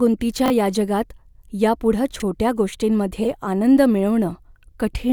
गुंतागुंतीच्या या जगात यापुढं छोट्या गोष्टींमध्ये आनंद मिळवणं कठीण